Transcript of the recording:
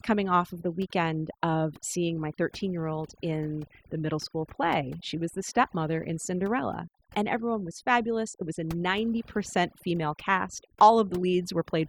coming off of the weekend of seeing my 13 year old in the middle school play. She was the stepmother in Cinderella and everyone was fabulous. It was a 90% female cast. All of the leads were played